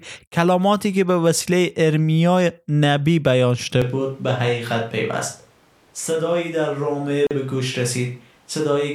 کلاماتی که به وسیله ارمیا نبی بیان شده بود به حقیقت پیوست صدایی در رامه به گوش رسید صدای